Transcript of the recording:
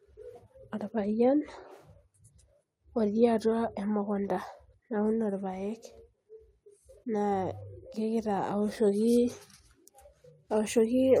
orpayian otii atua emukunta nauno irpaek. naa kegira aishooki